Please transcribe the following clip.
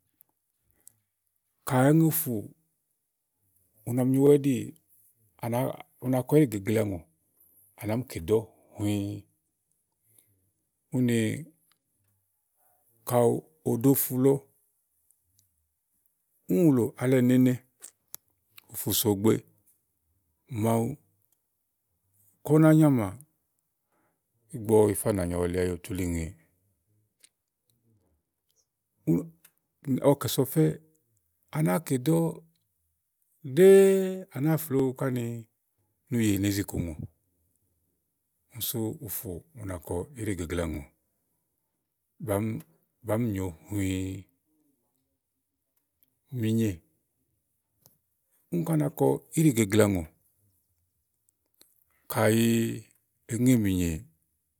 Kàyi eŋe ùfù u no nyowɛ ɛ́ɖi, una kɔ íɖì gagla ùŋò à ná nì kè dɔ huî. Úni ka òɖo ùfù lɔ úni wùlò alɛnene, ùfù sò gbe kàyi ú nà nyàmà ígbɔ ɔ li ayu tu yili ŋè ígbɔ ɔ kɛ̀ so ɔfɛ́ à náa kè dɔ ɖɛ́ɛ́ à nàa flowu ni ùyè nezi kò ŋò úni sú ùfù nakɔ ídì gagla ŋò. mìnyè úni ká na kɔ íɖì gagla ŋò. kàyi èé ŋe mìnyè